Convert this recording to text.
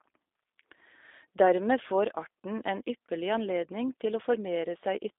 Dermed får arten en ypperlig anledning til å formere seg